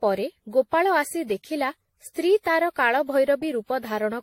ପରେ ଗୋପାଳ ଆସି ଦେଖିଲା, ସ୍ତ୍ରୀ ତା’ର କାଳ ଭୈରବୀ ରୂପ ଧାରଣ